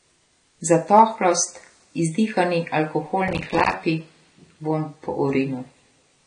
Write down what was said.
Zatohlost, izdihani alkoholni hlapi, vonj po urinu.